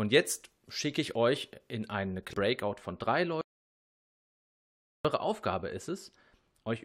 Und jetzt schicke ich euch in eine Breakout von drei Leuten eure Aufgabe ist es, euch